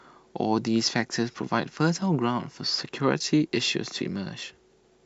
all these factors provide fertile ground for security issues to emerge